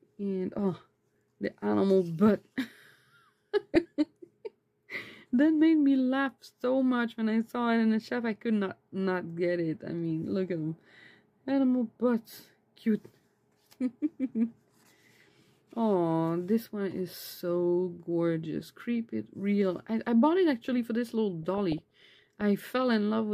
And, oh, the animal butt. that made me laugh so much when I saw it in the shop. I could not not get it. I mean, look at them. Animal butts. Cute. Oh, this one is so gorgeous. Creep it real. I, I bought it actually for this little dolly. I fell in love